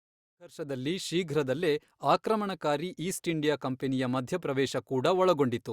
ಈ ಸಂಘರ್ಷದಲ್ಲಿ ಶೀಘ್ರದಲ್ಲೇ ಆಕ್ರಮಣಕಾರಿ ಈಸ್ಟ್ ಇಂಡಿಯಾ ಕಂಪನಿಯ ಮಧ್ಯಪ್ರವೇಶ ಕೂಡ ಒಳಗೊಂಡಿತು.